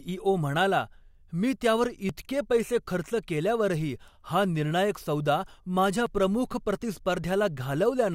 CEO. म्हणाला, मी त्यावर इतके पैसे खर्च केल्यावरही हा निर्णायक सौदा माझ्या प्रमुख प्रतिस्पर्ध्याला घालवल्यानंतर